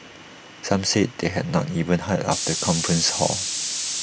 some said they had not even heard of the conference hall